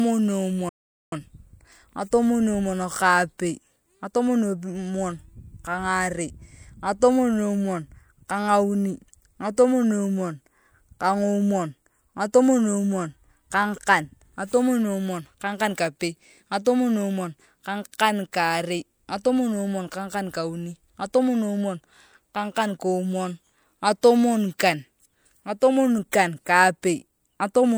omon ka apei ngatomom omon ka angou ngatomoon omwon ka ngauni ngatomwonomon ka ngomwon ngatomonmwon ka ngakan ngatomonmwon ka ngakankapei ngatomwonmon ka ngakankarei ngatomon nmwon ka ngakan kauni ngatomwonmwon ka nyakankonmwon ngatomwon kapei ngatomwon kapei ka apei ngatomwon